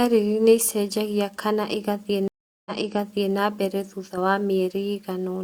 ndariri nĩ ĩcenjagia kana ĩgathiĩ na mbere thutha wa mĩeri ĩigana